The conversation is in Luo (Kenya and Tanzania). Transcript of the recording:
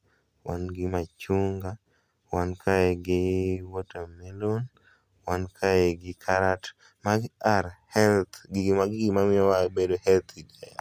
wan gi machunga, wan kae gi water melon, wan kae gi karat. Magi are health, gigi ,magi gima miyowa wabedo healthy e